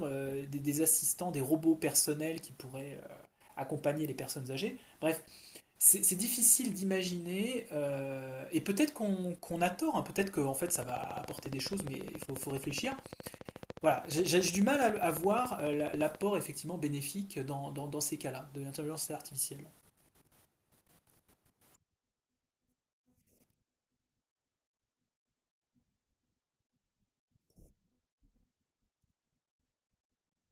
euh, des, des, assistants, des robots personnels qui pourraient euh, accompagner les personnes âgées. Bref, c'est c'est difficile d'imaginer, euh, et peut-être qu'on qu a tort, hein, peut-être qu'en en fait ça va apporter des choses, mais il faut, faut réfléchir. Voilà, j'ai j'ai du mal à, à voir euh, l'apport effectivement bénéfique dans, dans, dans ces cas-là, de l'intelligence artificielle.